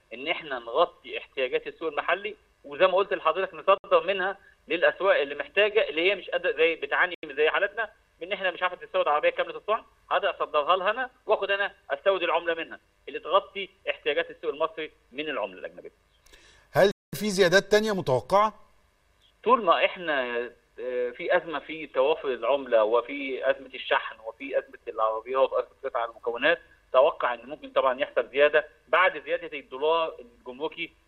ان احنا نغطي احتياجات السوق المحلي وزي ما قلت لحضرتك نصدر منها للاسواق اللي محتاجه اللي هي مش قادره زي بتعاني من زي حالتنا من ان احنا مش عارفه تستورد عربيه كامله الصنع هقدر اصدرها لها انا واخد انا استورد العمله منها اللي تغطي احتياجات السوق المصري من العمله الاجنبيه. هل في زيادات تانية متوقعه؟ طول ما احنا آه، في ازمه في توافر العمله وفي ازمه الشحن وفي ازمه العربيات وازمه قطع المكونات توقع ان ممكن طبعا يحصل زياده بعد زياده الدولار الجمركي